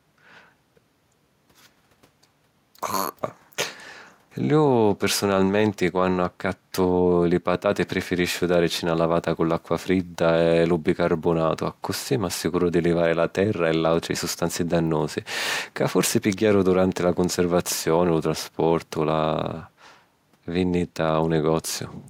Iu, pirsunalmenti, quannu accattu li patati prifirisciu dàrici na lavata cu l’acqua fridda e lu bicarbunatu, accussì m’assicuru di livari la terra e l’àutri sustanzi dannusi ca forsi pigghiaru duranti la cunservazioni, lu trasportu, o la vìnnita ô negoziu.